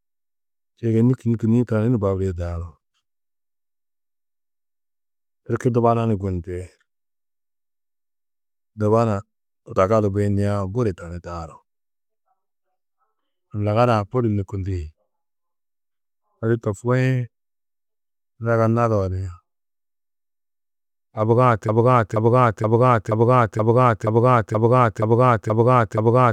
Čêgeni kînni kînni tani ni baburîe daaru. Tirki dubana ni gundĩ. Dubana tudaga du guyindiã budi tani daaru. Hallagana-ã budi nûkundi. Odu to kuĩ zaga nadoo ni abuga-ã